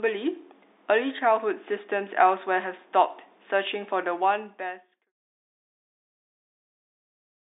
globally early childhood systems elsewhere have stopped searching for the one best curriculum after a few decades of research